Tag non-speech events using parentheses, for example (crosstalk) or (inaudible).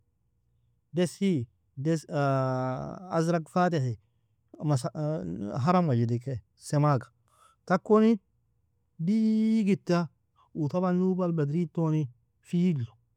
desi des (hesitation) ازرق فاتح (unintelligible) haramga jilike, semaga, takoni, digita uue طبعا nubal bedriltoni fiyiglu,